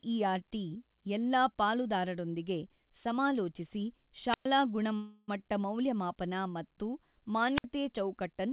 SCERT ಎಲ್ಲಾ ಪಾಲುದಾರರೊಂದಿಗೆ ಸಮಾಲೋಚಸಿ ಶಾಲಾ ಗುಣಮಟ್ಟ ಮೌಲ್ಯಮಾಪನ ಮತ್ತು ಮಾನ್ಯತೆ ಚೌಕಟ್ಟನ್ನು